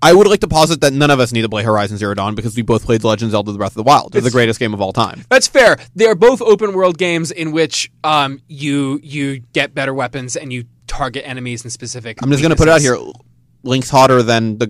I would like to posit that none of us need to play Horizon Zero Dawn because we both played Legend of Zelda: The Breath of the Wild. It's, the greatest game of all time. That's fair. They're both open world games in which um, you you get better weapons and you target enemies in specific. I'm just going to put it out here. Link's hotter than the